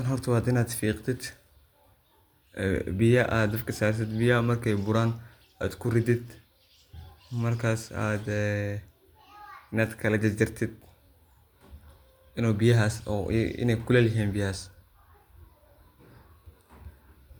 horta wa inad fiqdid ee biya ad dabka sartid biyaha markay buran ad kuridid markas ad dee nad kala jarjartid inay biyahaas kulel yihin biyahas